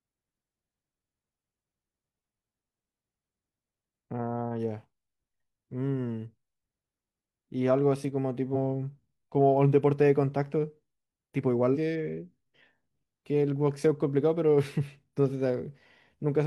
Ah, ya. Mm, ¿Y algo así como tipo, como, como un deporte de contacto? Tipo, igual que, que el boxeo es complicado, pero entonces, ¿nunca